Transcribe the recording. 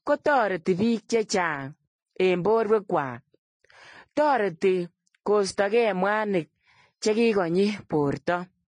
ko taretii biik chechaang en boruek kwaak taretii koista gei mwanig che kikonyii borto